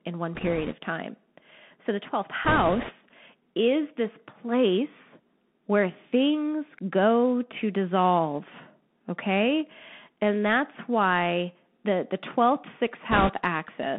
in one period of time. So the twelfth house is this place where things go to dissolve. Okay. And that's why the, the 12th, 6th house axis,